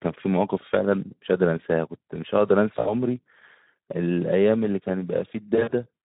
كان في مواقف فعلا مش قادر انساها كنت مش هقدر انسى عمري الايام اللي كان بقى فيه الداده